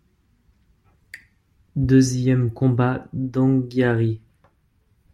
Deuxième combat d'Anghiari.